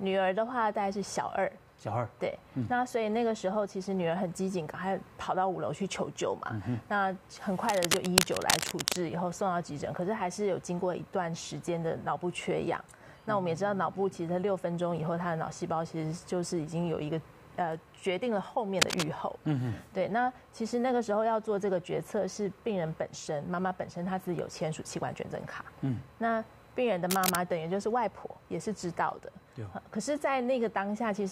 女儿的话大概是小二。小孩对，那所以那个时候其实女儿很机警，赶快跑到五楼去求救嘛。那很快的就一一九来处置，以后送到急诊，可是还是有经过一段时间的脑部缺氧。那我们也知道，脑部其实六分钟以后，他的脑细胞其实就是已经有一个呃决定了后面的预后。嗯嗯，对，那其实那个时候要做这个决策是病人本身，妈妈本身她自己有签署器官捐赠卡。嗯，那。病人的妈妈，等于就是外婆，也是知道的。可是，在那个当下，其